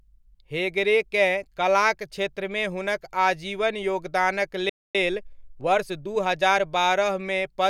हेगड़ेकेँ कलाक क्षेत्रमे हुनक आजीवन योगदानक लेल वर्ष दू हजार बारहमे